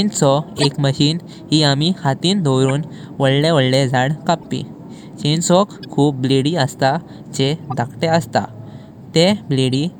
Chainsaw एक machine हे आमि हातिं दव्रुन वाडले वाडले जाडा कापी। चेनसॉक खुप ब्लाडी असता जें धडक्ते आसां। ते ब्लाडी